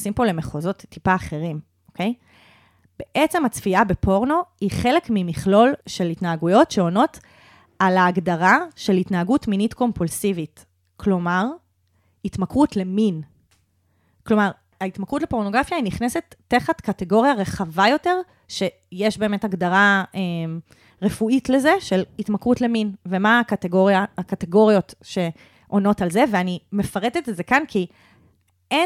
פה למחוזות טיפה אחרים, אוקיי? Okay? בעצם הצפייה בפורנו היא חלק ממכלול של התנהגויות שעונות על ההגדרה של התנהגות מינית קומפולסיבית. כלומר, התמכרות למין. כלומר, ההתמכרות לפורנוגרפיה היא נכנסת תחת קטגוריה רחבה יותר, שיש באמת הגדרה אה, רפואית לזה, של התמכרות למין, ומה הקטגוריה, הקטגוריות שעונות על זה, ואני מפרטת את זה כאן כי אין